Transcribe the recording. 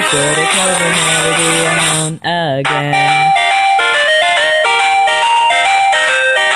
sure to never be alone again.